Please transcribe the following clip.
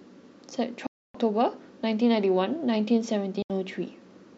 twelve October nineteen ninety one nineteen seventeen O three